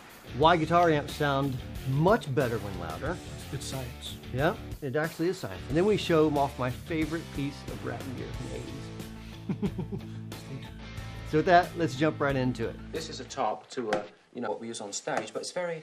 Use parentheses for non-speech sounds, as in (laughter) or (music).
why guitar amps sound much better when louder. It's science. Yeah, it actually is science. And then we show off my favorite piece of rap gear from (laughs) so with that, let's jump right into it. This is a top to a, you know, what we use on stage, but it's very,